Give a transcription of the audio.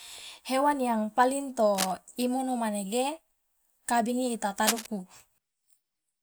hewan yang palaing to imono manege kabingi itataduku.